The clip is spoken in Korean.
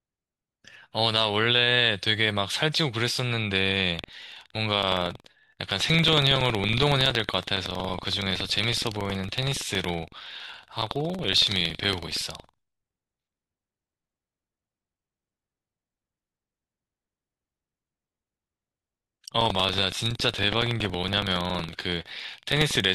어, 나 원래 되게 막 살찌고 그랬었는데, 뭔가 약간 생존형으로 운동은 해야 될 것 같아서, 그중에서 재밌어 보이는 테니스로 하고 열심히 배우고 있어. 어, 맞아. 진짜 대박인 게 뭐냐면, 그, 테니스